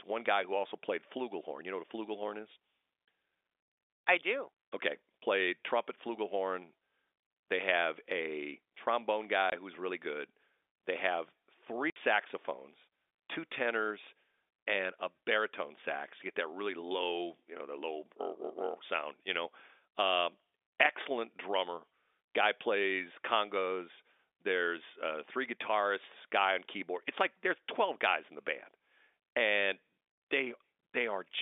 one guy who also played flugelhorn. You know what a flugelhorn is? I do. Okay. Played trumpet, flugelhorn. They have a trombone guy who's really good. They have three saxophones two tenors, and a baritone sax. You get that really low, you know, the low sound, you know. Um, excellent drummer. Guy plays congos. There's uh, three guitarists, guy on keyboard. It's like there's 12 guys in the band, and they they are